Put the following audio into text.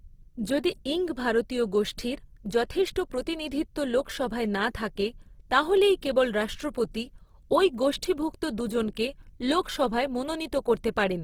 যদি ইঙ্গ ভারতীয় গোষ্ঠীর যথেষ্ট প্রতিনিধিত্ব লোক সভায় না থাকে তাহলেই কেবল রাষ্ট্রপতি ঐ গোষ্ঠীভুক্ত দু জনকে লোকসভায় মনোনীত করতে পারেন।